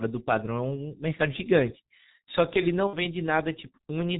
do padrão, é um mercado gigante. Só que ele não vende nada, tipo, uma